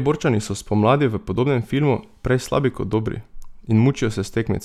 Mariborčani so spomladi v podobnem filmu, prej slabi kot dobri, in mučijo se s tekmeci.